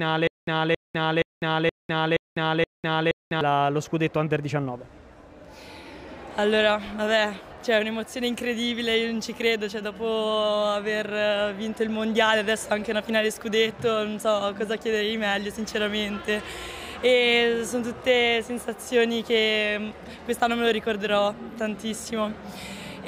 finale la, lo scudetto Under 19. Allora, vabbè, cioè un'emozione incredibile, io non ci credo, cioè, dopo aver eh, vinto il mondiale, adesso anche una finale scudetto, non so cosa chiedere di meglio sinceramente. E sono tutte sensazioni che mm, quest'anno me lo ricorderò tantissimo.